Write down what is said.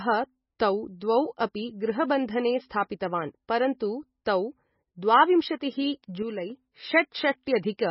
तौ द्वौ अपि गृहबन्धने स्थापितवान्, परन्तु तौ द्वाविंशतिः जुलै षट्षष्ट्यधिक